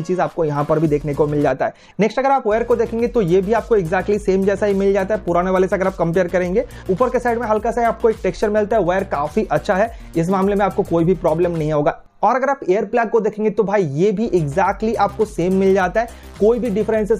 चीज आपको यहाँ पर भी देखने को मिल जाता है नेक्स्ट अगर आप वेयर को देखेंगे तो ये भी आपको एक्जैक्टली सेम जैसा ही मिल जाता है पुराने वाले से अगर आप कंपेयर करेंगे ऊपर के साइड में हल्का सा आपको एक टेक्सचर मिलता है वायर काफी अच्छा है इस मामले में आपको कोई भी प्रॉब्लम नहीं होगा और अगर आप एयर प्लग को देखेंगे तो भाई ये भी एग्जैक्टली exactly आपको सेम मिल जाता है कोई भी डिफरेंसेस